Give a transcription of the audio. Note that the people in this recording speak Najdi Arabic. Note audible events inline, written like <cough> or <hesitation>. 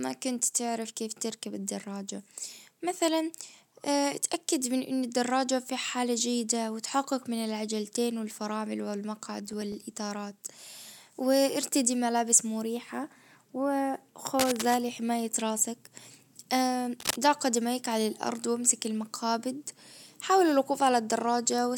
ما كنت تعرف كيف تركب الدراجة مثلا <hesitation> اتأكد من ان الدراجة في حالة جيدة وتحقق من العجلتين والفرامل والمقعد والاطارات وارتدي ملابس مريحة وخوذة لحماية راسك ضع قدميك على الارض وامسك المقابض حاول الوقوف على الدراجة